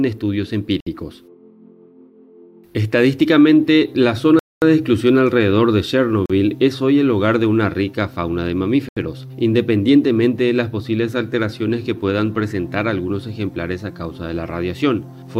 estudios empíricos. Estadísticamente, la zona de exclusión alrededor de Chernobyl es hoy el hogar de una rica fauna de mamíferos, independientemente de las posibles alteraciones que puedan presentar algunos ejemplares a causa de la radiación. Fue